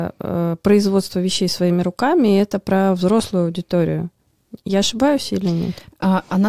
э, производства вещей своими руками, это про взрослую аудиторию. Я ошибаюсь или нет? А, она